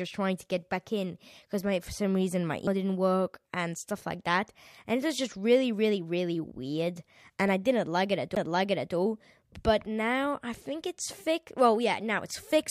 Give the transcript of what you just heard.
just trying to get back in because my for some reason my email didn't work and stuff like that, and it was just really really really weird, and I didn't like it at all but now I think it's fixed. Well, yeah, now it's fixed